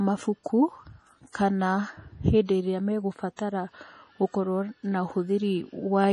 mabuku kana hĩndĩ ĩrĩa megũbatara gũkorwo na ũhũthĩri wa